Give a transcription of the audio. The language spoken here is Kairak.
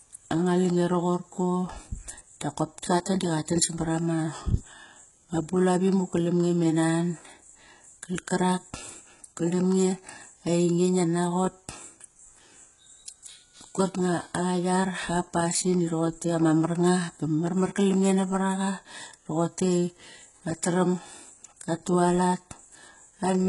anga lang, roqor ko dokop qatan di qatan samar ama ma bulap imuk galam nge me nan. Kal karak galam nge, ainge ngia naqot kar nga a yar a pasin iroqotei ama mar nga ba marmar kalam nge navar aqa roqotei qataram qat tualat, ba anme